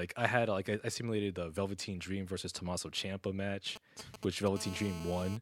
Like I had like I, I simulated the Velveteen Dream versus Tommaso Ciampa match, which Velveteen Dream won,